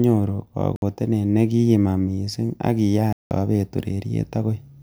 kianyoru kakotenet nekiima missig ak kiyach abet eng ureriet akoi .